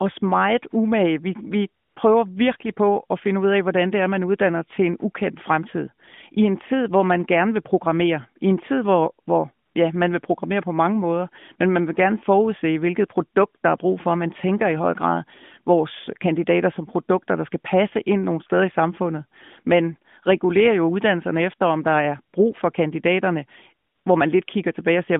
os meget umage. Vi, vi prøver virkelig på at finde ud af, hvordan det er, man uddanner til en ukendt fremtid. I en tid, hvor man gerne vil programmere. I en tid, hvor, hvor ja, man vil programmere på mange måder, men man vil gerne forudse, hvilket produkt, der er brug for. Man tænker i høj grad vores kandidater som produkter, der skal passe ind nogle steder i samfundet. Man regulerer jo uddannelserne efter, om der er brug for kandidaterne hvor man lidt kigger tilbage og ser,